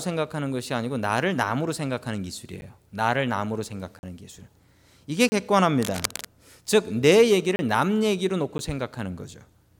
생각하는 것이 아니고 나를 남으로 생각하는 기술이에요. 나를 남으로 생각하는 기술. 이게 객관화입니다. 즉, 내 얘기를 남 얘기로 놓고 생각하는 거죠.